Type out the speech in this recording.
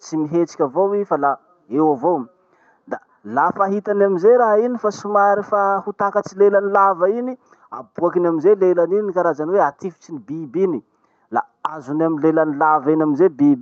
tsy mihetsiky avao i fa la eo avao. Da lafa hitany amizay raha iny fa somary fa ho takatsy lelany lava iny, aboakiny amizay lelany iny, karazany hoe atifitriny biby iny. La azony amy lelany lava iny amizay biby